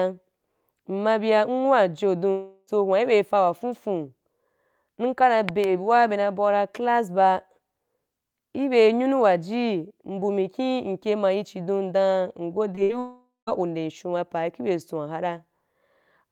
mara bia nwoh ajo du nso hwan ki bye a fa wa fuufu nka na be bua bye na bau dun class ba i bye nyunu wa ji mbu mikin nke ma yi chidon ndan ngode yu nde son ba apaa ki bye a son’a wa ka ra